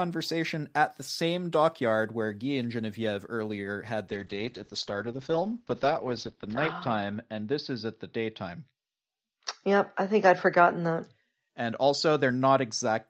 conversation at the same dockyard where Guy and Genevieve earlier had their date at the start of the film, but that was at the nighttime, and this is at the daytime. Yep, I think I'd forgotten that. And also, they're not exactly